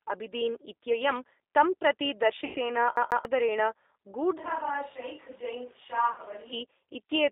अबिदीन् इत्ययं तं प्रति दर्शितेन अनादरेण, गूढः शेख् ज़ैन् शाह् वल्ली इत्येतं